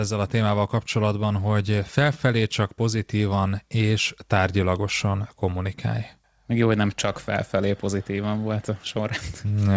ezzel a témával kapcsolatban, hogy felfelé csak pozitívan és tárgyilagosan kommunikálj. Meg jó, hogy nem csak felfelé pozitívan volt a sorrend. Ne,